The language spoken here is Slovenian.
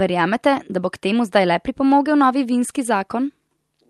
Verjamete, da bo k temu zdaj le pripomogel novi vinski zakon?